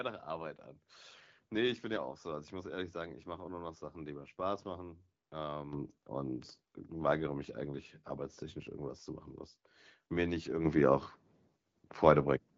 nach Arbeit an. Nee, ich bin ja auch so. Also ich muss ehrlich sagen, ich mache auch nur noch Sachen, die mir Spaß machen. Ähm, und weigere mich eigentlich, arbeitstechnisch irgendwas zu machen, was mir nicht irgendwie auch Freude bringt.